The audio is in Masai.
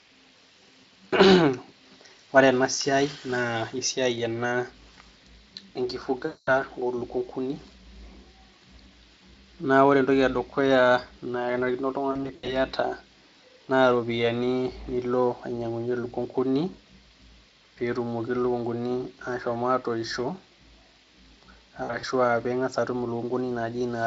Ore ena siai naa esiai ena enkifugata oolukunkuni naa ore entoki edukuya naa kenarikino oltung'ani peiyata naa iropiyiani nilo ainyiang'unyie ilukunkuni peetumoki ilikunkuni aashom aatoishio ashua ping'as atum ilikunkunini naaji inaara